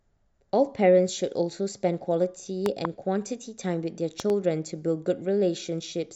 all parents should also spend quality and quantity time with their children to build good relationships